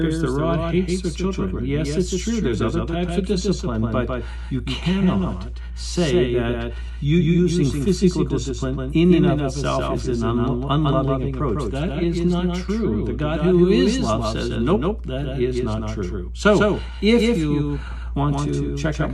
spares the rod hates their children. Yes, it's true, there's other types of discipline, but you cannot say that you using physical discipline in and of itself is an unlo- unloving approach. That is not true. The God who is love says, nope, that is not true. So if you want to check